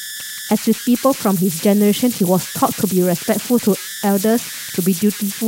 as with people from his generation he was taught to be respectful to elders to be dutiful